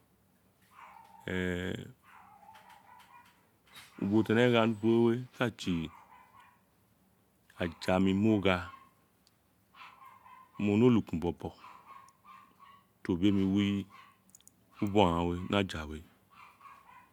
ee ubo ti ene gha ni ubo we ka tsi ajamimogha mo ni olukumi bobo to bi emi wi ubo ghaan we ni aja we